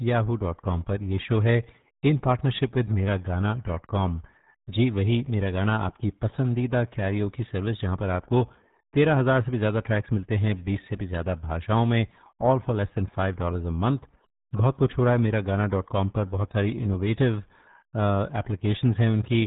Yahoo dot com पर यह show है इन पार्टनरशिप विद मेरा गाना डॉट कॉम जी वही मेरा गाना आपकी पसंदीदा कैरियो की सर्विस जहाँ पर आपको तेरह हज़ार से भी ज़्यादा ट्रैक्स मिलते हैं बीस से भी ज़्यादा भाषाओं में all for less than five dollars a month बहुत कुछ हो रहा है मेरा गाना डॉट कॉम पर बहुत सारी इनोवेटिव एप्लीकेशंस uh, हैं उनकी